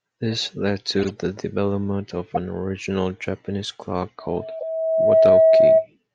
These led to the development of an original Japanese clock, called Wadokei.